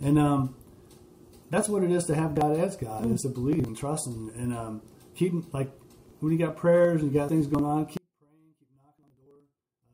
And um, that's what it is to have God as God, mm-hmm. is mm. to believe and trust and, and um, keep, like, when you got prayers and you got things going on, keep praying, keep knocking on the door.